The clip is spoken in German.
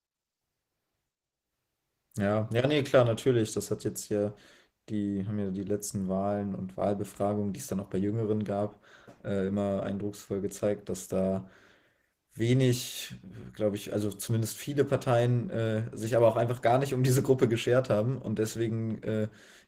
Ja, ja, nee, klar, natürlich. Das hat jetzt hier die, haben ja die letzten Wahlen und Wahlbefragungen, die es dann auch bei Jüngeren gab, äh, immer eindrucksvoll gezeigt, dass da wenig, glaube ich, also zumindest viele Parteien äh, sich aber auch einfach gar nicht um diese Gruppe geschert haben und deswegen äh,